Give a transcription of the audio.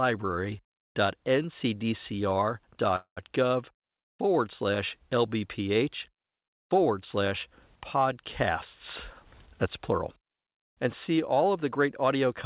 statelibrary.ncdcr.gov forward slash LBPH forward slash podcasts. That's plural. And see all of the great audio